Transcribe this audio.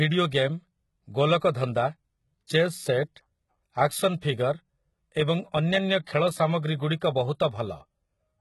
video game, ଗୋଲକଧନ୍ଦା, chess set, action figure, ଏବଂ ଅନ୍ୟାନ୍ୟ ଖେଳ ସାମଗ୍ରୀଗୁଡ଼ିକ ବହୁତ ଭଲ,